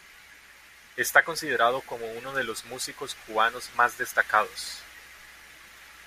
Está considerado como uno de los músicos cubanos más destacados.